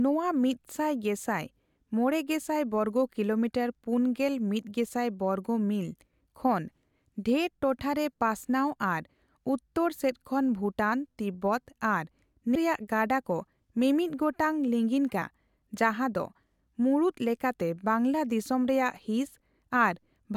ᱱᱚᱣᱟ ᱢᱤᱛ ᱥᱟᱭ ᱜᱮᱥᱟᱭ ᱢᱚᱲᱮ ᱜᱮᱥᱟᱭ ᱵᱚᱨᱜ ᱠᱤᱞᱚᱢᱤᱴᱚᱨ ᱯᱩᱱᱜᱮᱞ ᱢᱤᱛ ᱜᱮᱥᱟᱭ ᱵᱚᱨᱜ ᱢᱤᱞ) ᱠᱷᱚᱱ ᱰᱷᱮᱨ ᱴᱚᱴᱷᱟ ᱨᱮ ᱯᱟᱥᱱᱟᱣ ᱟᱨ ᱩᱛᱛᱚᱨ ᱥᱮᱫ ᱠᱷᱚᱱ ᱵᱷᱩᱴᱟᱱ, ᱛᱤᱵᱵᱚᱛ ᱟᱨ ᱨᱮᱭᱟᱜ ᱜᱟᱰᱟ ᱠᱚ ᱢᱤᱢᱤᱫ ᱜᱚᱴᱟᱝ ᱞᱤᱸᱜᱤᱱ ᱠᱟᱱᱟ ᱡᱟᱦᱟᱸ ᱫᱚ ᱢᱩᱬᱩᱛ ᱞᱮᱠᱟᱛᱮ ᱵᱟᱝᱜᱞᱟ ᱫᱤᱥᱚᱢ ᱨᱮᱭᱟᱜ ᱦᱤᱸᱥ ᱟᱨ